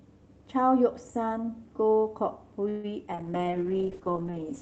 Chao Yoke San Goh Koh Pui and Mary Gomes